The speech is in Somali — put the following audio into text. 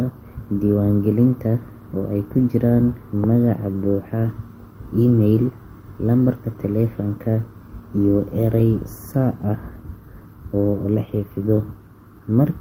diiwaangelinta oo ay ku jiraan magaca buuxa, email, lambarka taleefanka, iyo eray sir ah oo la xafido. Markuu